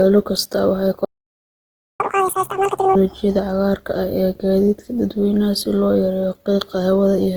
kasta waxay kor u qaadaysaa isticmaalka tignoolajiyada cagaarka ah ee gaadiidka dadweynaha si loo yareeyo qiiqa hawada iyo